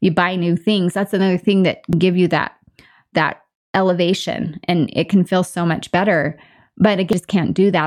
you buy new things. That's another thing that can give you that that elevation and it can feel so much better. But again, just can't do that